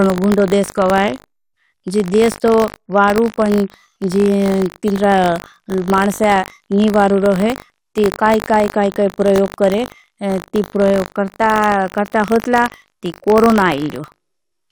गुन्डो देश का वाई, जी देश तो वारू पण जी तीनरा मानसे नी वारू रोहे, ती काई-काई-काई-काई प्रयोग करे, ती प्रयोग करता होतला ती कोरोना आ इड़ो।